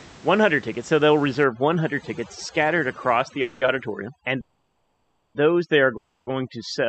100 tickets. So they'll reserve 100 tickets scattered across the auditorium, and those they are going to sell at a slightly